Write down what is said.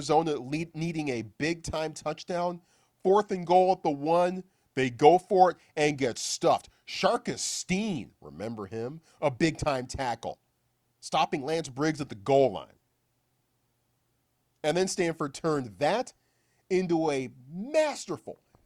Arizona lead, needing a big time touchdown. Fourth and goal at the one. They go for it and get stuffed. Sharkus Steen, remember him? A big time tackle, stopping Lance Briggs at the goal line. And then Stanford turned that into a masterful